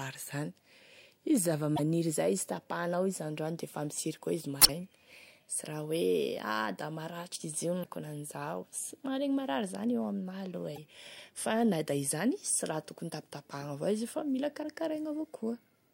zany, izy zava-maniry zay, shda tapahanao izy androany defa misiry koa izy amaraigny, sy raha hoe ah da maratry izy io na ankonan'izao, sy maharegny marary zany io amina aloha e, fa na da izany sy raha tokony tapatapahagny avao izy io fa mila karakaraigny avakoa.